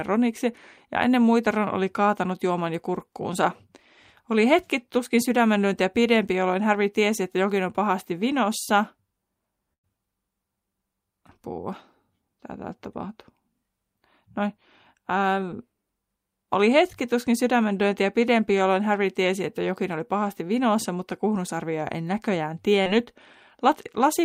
Roniksi, ja ennen muita Ron oli kaatanut juoman jo kurkkuunsa. Oli hetki tuskin sydämenlyöntiä pidempi, jolloin Harry tiesi, että jokin on pahasti vinossa. Apua. Tää täältä tapahtuu. Noin. Ähm, oli hetki tuskin sydämenlyöntiä pidempi, jolloin Harry tiesi, että jokin oli pahasti vinossa, mutta kuhnusarvia ei näköjään tiennyt. Lat- lasi